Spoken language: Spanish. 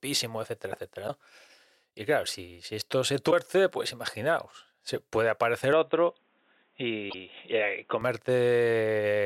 guapísimo, etcétera, etcétera, ¿no? Y claro, si, esto se tuerce, pues imaginaos, se puede aparecer otro y, y comerte